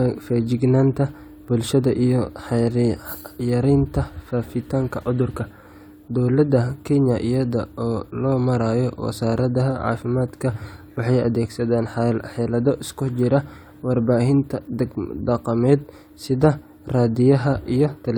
feejignaanta bulshada iyo yareynta faafitaanka cudurka. Dowladda Kenya, iyada oo loo marayo Wasaaradda Caafimaadka, waxay adeegsadeen xeelado isugu jira warbaahinta dhaqameed sida raadiyaha iyo